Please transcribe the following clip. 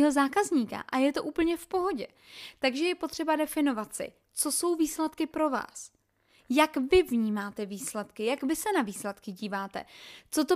zákazníka a je to úplně v pohodě. Takže je potřeba definovat si, co jsou výsledky pro vás. Jak vy vnímáte výsledky, jak vy se na výsledky díváte, co to